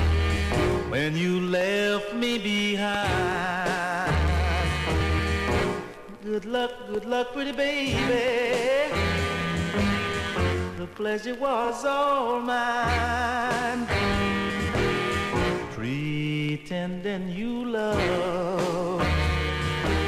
when you left me behind. Good luck, good luck, pretty baby. The pleasure was all mine. Pretending you love,